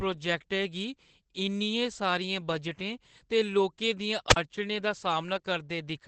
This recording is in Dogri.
प्रोजैक्टै गी इन्नियें सारियें बजटें ते लोकें दियें अड़चनें दा सामना करदे